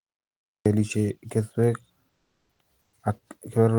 kialisye , kesweek , ak kebeberwek